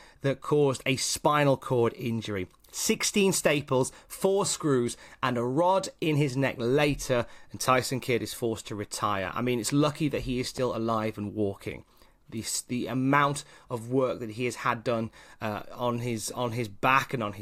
that caused a spinal cord injury. 16 staples, four screws, and a rod in his neck later, and Tyson Kidd is forced to retire. I mean, it's lucky that he is still alive and walking the the amount of work that he has had done uh, on his on his back and on his